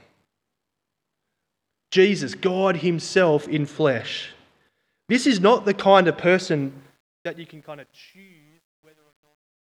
Jesus, God Himself in flesh. This is not the kind of person that you can kind of choose whether or not to